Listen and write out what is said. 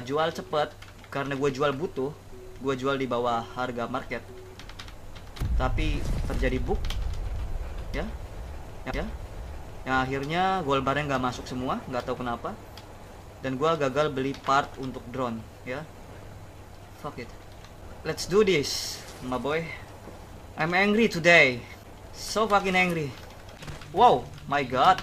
jual cepet karena gue jual butuh gue jual di bawah harga market tapi terjadi book ya yang akhirnya gold barnya nggak masuk semua nggak tahu kenapa dan gue gagal beli part untuk drone ya fuck it let's do this my boy I'm angry today so fucking angry wow my god